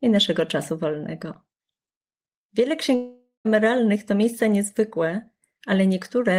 i naszego czasu wolnego. Wiele księgarni kameralnych to miejsca niezwykłe, ale niektóre